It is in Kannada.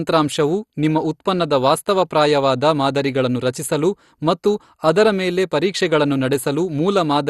ತಂತ್ರಾಂಶವು ನಿಮ್ಮ ಉತ್ಪನ್ನದ ವಾಸ್ತವಪ್ರಾಯವಾದ ಮಾದರಿಗಳನ್ನು ರಚಿಸಲು ಮತ್ತು ಅದರ ಮೇಲೆ ಪರೀಕ್ಷೆಗಳನ್ನು ನಡೆಸಲು, ಮೂಲಮಾದರಿಯನ್ನು